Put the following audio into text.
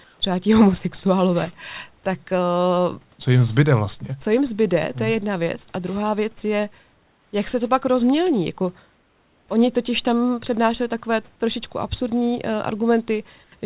třeba ti homosexuálové, tak... Eh, co jim zbyde vlastně? Co jim zbyde, to je hmm. jedna věc. A druhá věc je, jak se to pak rozmělní. Jako, oni totiž tam přednášeli takové trošičku absurdní uh, argumenty,